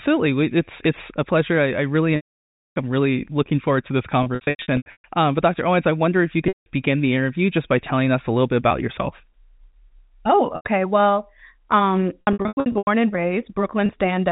Absolutely, it's it's a pleasure. I, I, really I'm really looking forward to this conversation. Um, but Dr. Owens, I wonder if you could begin the interview just by telling us a little bit about yourself. Oh, okay. Well, um, I'm Brooklyn born and raised, Brooklyn stand